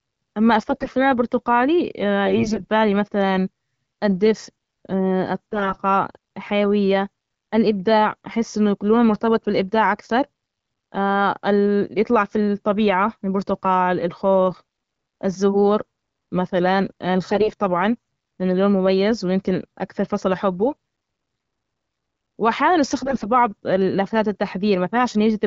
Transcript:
أما أفكر فى اللون البرتقالي يجي ببالي مثلا الدفء الطاقة، الحيوية، الإبداع، أحسه إنه كلون مرتبط بالإبداع أكثر، ال يطلع في الطبيعة البرتقال، الخوخ، الزهور، مثلا الخريف طبعا لأنه لون مميز ويمكن أكثر فصل أحبه. وأحيانا، استخدم في بعض ال- لافتات التحذير مثلا عشان يجذبوا